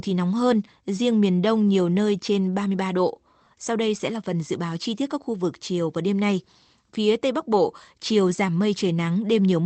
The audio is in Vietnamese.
thì nóng hơn, riêng miền Đông nhiều nơi trên 33 độ. Sau đây sẽ là phần dự báo chi tiết các khu vực chiều và đêm nay. Phía Tây Bắc Bộ, chiều giảm mây trời nắng, đêm nhiều